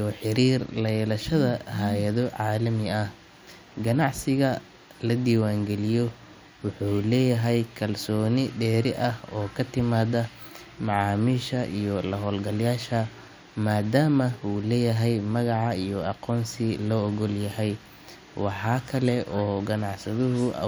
xiriir la yeelashada hay’ado caalami ah. Ganacsiga la diiwaangeliyo wuxuu leeyahay kalsooni dheeri ah oo ka timaadda macaamiisha iyo la-hawlgalayaasha maadaama uu leeyahay magaca iyo aqoonsi la oggol yahay. Waxaa kale oo uu ganacsaduhu